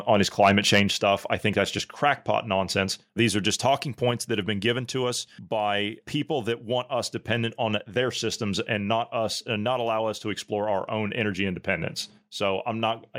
on his climate change stuff. I think that's just crackpot nonsense. These are just talking points that have been given to us by people that want us dependent on their systems and not us and not allow us to explore our own energy independence. So I'm not,